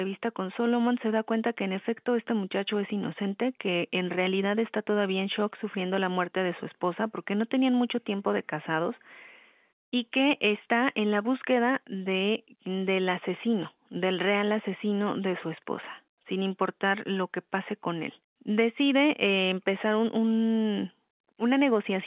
entrevista con Solomon se da cuenta que en efecto este muchacho es inocente, que en realidad está todavía en shock sufriendo la muerte de su esposa porque no tenían mucho tiempo de casados y que está en la búsqueda del asesino, del real asesino de su esposa, sin importar lo que pase con él. Decide eh, empezar una negociación